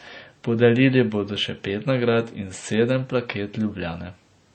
Podelili bodo še pet nagrad in sedem plaket Ljubljane.